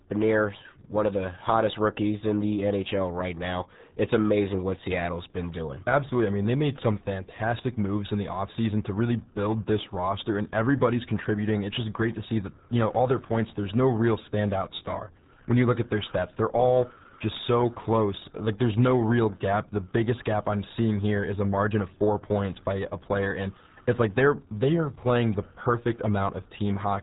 Benier one of the hottest rookies in the NHL right now. It's amazing what Seattle's been doing. Absolutely. I mean, they made some fantastic moves in the offseason to really build this roster, and everybody's contributing. It's just great to see that, you know, all their points, there's no real standout star. When you look at their stats, they're all just so close. Like, there's no real gap. The biggest gap I'm seeing here is a margin of four points by a player. And it's like they're they are playing the perfect amount of team hockey